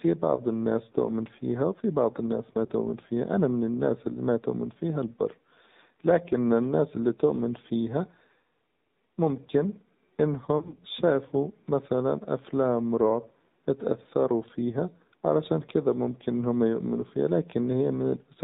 في بعظ الناس تؤمن فيها وفي بعظ الناس ما تؤمن فيها، أنا من الناس إللي ما تؤمن فيها البر، لكن الناس إللي تؤمن فيها ممكن إنهم شافوا مثلا أفلام رعب اتأثروا فيها علشان كذا ممكن هم يؤمنوا فيها، لكن هي من الأساس